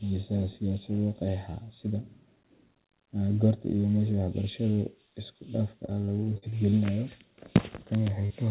dejisaa siyaasado qeexaya sida, goorta, iyo meesha waxbarashada isku dhafka ah lagu hirgelinayo. Tani waxay ka